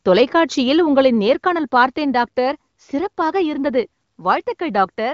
தொலைகாட்சியில் உங்களின் நேர்காணல் பார்த்தேன் டாக்டர்... சிறப்பாக இருந்தது, வாழ்த்துகள் டாக்டர்.